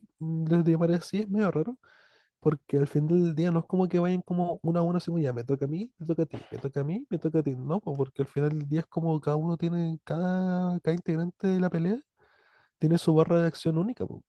mm, les llamaré así, es medio raro, porque al fin del día no es como que vayan como uno a uno, así como ya me toca a mí, me toca a ti, me toca a mí, me toca a ti, no, po, porque al final del día es como cada uno tiene, cada, cada integrante de la pelea tiene su barra de acción única, po,